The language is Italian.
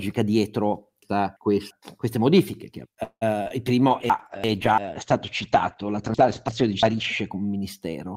logica dietro questa, queste modifiche. Che, eh, il primo è già eh, stato citato, la transizione digitale sparisce come ministero.